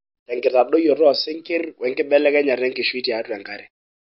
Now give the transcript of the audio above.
tenkitadoyuto osinkir we nkibelekenyata enkishui tiatua enkare